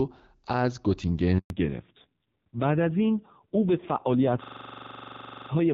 از گوتینگن گرفت بعد از این او به فعالیت‌های مختلفی پرداخت